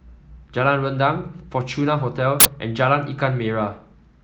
Jalan Rendang Fortuna Hotel and Jalan Ikan Merah